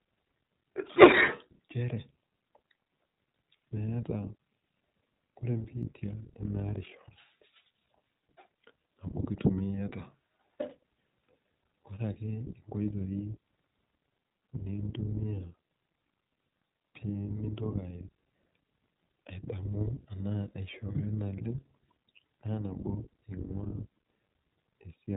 nchere ore biitia nemeerisho amu kitumi iata ore ake inkoitoi nintumia piimintoki aadamu ena aishoyo naleng naa nabo ingua esiai